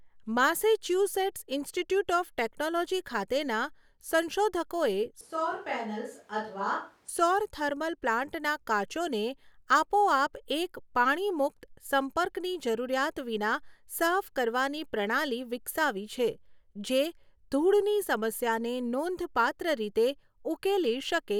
Massachusetts Institute of Technology ખાતેના સંશોધકોએ સૌર પૅનલ્સ અથવા સૌર થર્મલ પ્લાન્ટના કાચોને આપોઆપ એક પાણીમુક્ત, સંપર્કની જરૂરિયાત વિના સાફ કરવાની પ્રણાલી વિકસાવી છે જે ધૂળની સમસ્યાને નોંધપાત્ર રીતે ઉકેલી શકે